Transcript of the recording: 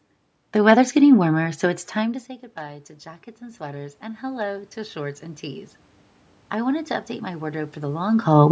The weather's getting warmer, so it's time to say goodbye to jackets and sweaters and hello to shorts and tees. I wanted to update my wardrobe for the long haul